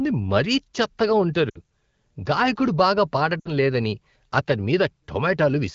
మరీ చెత్తగా ఉంటారు. గాయకుడు బాగా పాడటం లేదని అతడి మీద టమోటాలు